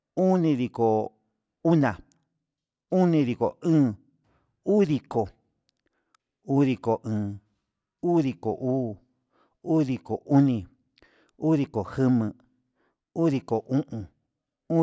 unidiko ona, onidiko jin, udiko udiko jun, udiko uu, udiko oni, udiko jema'a, udiko o'on,